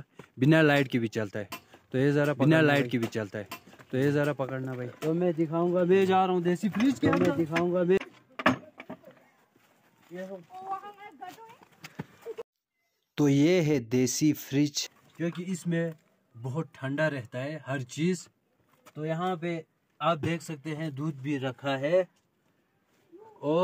बिना लाइट के भी चलता है तो ये ज़रा पकड़ना भाई तो मैं दिखाऊंगा मैं जा रहा हूँ देसी फ्रिज के अंदर तो ये है देसी फ्रिज क्योंकि इसमें बहुत ठंडा रहता है हर चीज़ तो यहाँ पे आप देख सकते हैं दूध भी रखा है